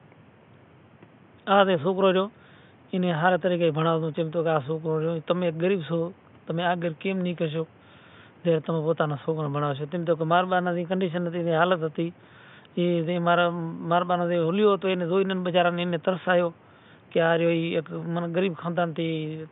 آرے سوکرو رہیو۔ اینے ھر طریقے تے بھنڑاوں چیم تو آ سوکرو رہیو تمے غریب سوں تمے آگر کیم نہیں کرشو تے تمارو پوتا نو سوکرا بھنڑاوشے جے تو مار با نی ریکنڈیشن نی ھالت ھتی۔ اے اد مار ماربا نی ھولیو ھوتو اینے جوئے نے بیچارا نی اینے ترس آیو۔ کہ آر ہیوئے غریب خاندان تی